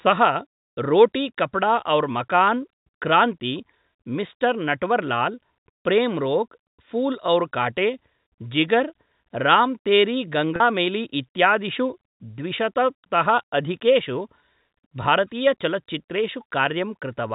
सः, रोटी कपडा और् मकान्, क्रांति, मिस्टर् नटवरलाल्, प्रेम् रोग्, फूल् और् काटे, जिगर्, राम् तेरी गंगा मैली इत्यादिषु द्वि शत तः अधिकेषु भारतीयचलच्चित्रेषु कार्यं कृतवान्।